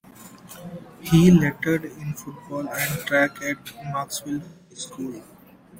He lettered in football and track at Marksville High School.